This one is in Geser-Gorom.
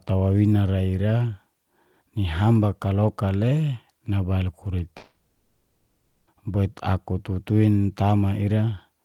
wawina ra ira ni hambak a loka le nabail kurik Bot aku tutuin tama ira,